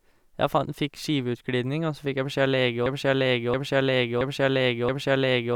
jeg fan fikk skiveutglidning og så fikk jeg beskjed av lege